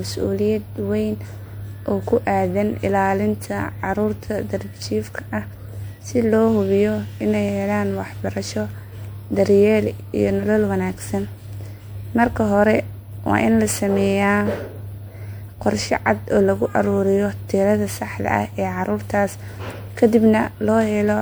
masuuliyad weyn oo ku aaddan ilaalinta carruurta darbijiifka ah si loo hubiyo inay helaan waxbarasho, daryeel iyo nolol wanaagsan. Marka hore waa in la sameeyaa qorshe cad oo lagu ururiyo tirada saxda ah ee carruurtaas, kadibna loo helo